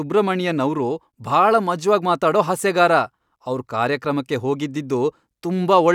ಸುಬ್ರಮಣಿಯನ್ ಅವ್ರು ಭಾಳ ಮಜ್ವಾಗ್ ಮಾತಾಡೋ ಹಾಸ್ಯಗಾರ. ಅವ್ರ್ ಕಾರ್ಯಕ್ರಮಕ್ಕೆ ಹೋಗಿದ್ದಿದ್ದು ತುಂಬಾ